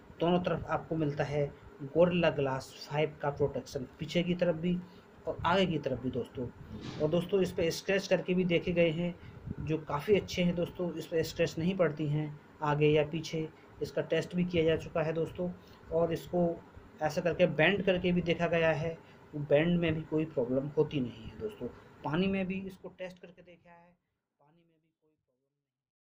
दोनों तरफ आपको मिलता है गोरिल्ला ग्लास फाइव का प्रोटेक्शन पीछे की तरफ भी और आगे की तरफ भी दोस्तों और दोस्तों इस पर स्क्रैच करके भी देखे गए हैं जो काफ़ी अच्छे हैं दोस्तों इस पर स्क्रैच नहीं पड़ती हैं आगे या पीछे इसका टेस्ट भी किया जा चुका है दोस्तों और इसको ऐसा करके बैंड करके भी देखा गया है बैंड में भी कोई प्रॉब्लम होती नहीं है दोस्तों पानी में भी इसको टेस्ट करके देखा है पानी में भी कोई प्रॉब्लम नहीं है